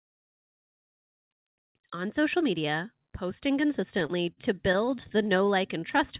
you are showing up on social media posting consistently to build the know like, and trust